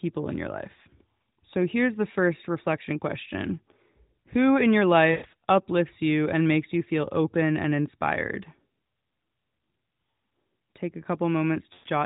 people in your life so here's the first reflection question who in your life uplifts you and makes you feel open and inspired take a couple moments to jot